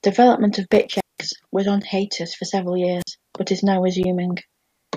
Development of BitchX was on hiatus for several years but is now resuming.